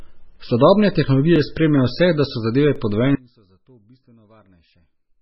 Sodobne tehnologije spremljajo vse, da so zadeve podvojene